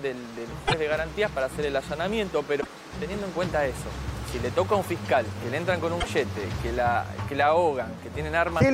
del de garantías para hacer el allanamiento, pero teniendo en cuenta eso, si le toca a un fiscal, que le entran con un grillete, que la, que la ahogan, que tienen armas... ¿Qué